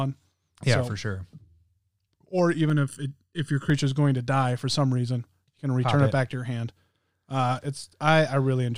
Yeah, so, for sure. Or even if it, if your creature is going to die for some reason, you can return it. it. back to your hand. Uh, it's I I really enjoy